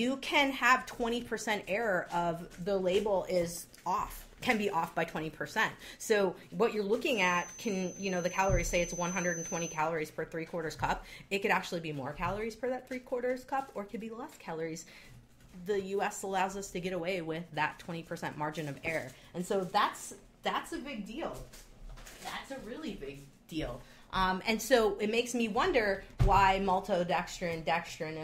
you can have 20% error of the label is off can be off by 20%. So what you're looking at can, you know, the calories say it's 120 calories per three quarters cup. It could actually be more calories per that three quarters cup or it could be less calories. The US allows us to get away with that 20% margin of error. And so that's that's a big deal. That's a really big deal. Um, and so it makes me wonder why maltodextrin, dextrin, and